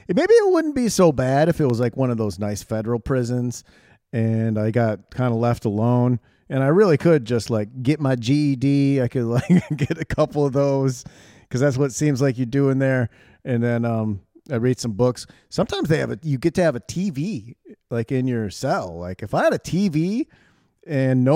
it wouldn't be so bad if it was like one of those nice federal prisons and I got kind of left alone and I really could just like get my GED. I could like get a couple of those cuz that's what seems like you do in there and then um I read some books. Sometimes they have a you get to have a TV like in your cell. Like if I had a TV and